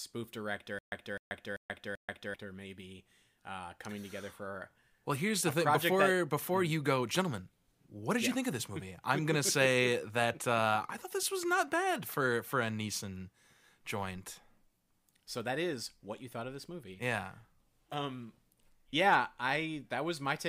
spoof director actor, maybe, uh, coming together for. Well, here's the thing. Before that... before you go, gentlemen, what did yeah. you think of this movie? I'm gonna say that uh, I thought this was not bad for for a Neeson joint. So that is what you thought of this movie. Yeah. Um yeah, I that was my